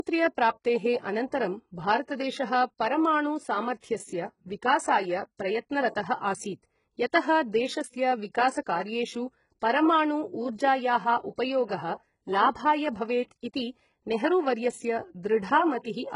प्राप्तेः अनन्तरं भारतदेशः परमाणु सामर्थ्यस्य विकासाय प्रयत्नरतः आसीत्, यतः देशस्य विकासकार्येषु परमाणु ऊर्जायाः उपयोगः लाभाय भवेत् इति नेहरुवर्यस्य दृढा मतिः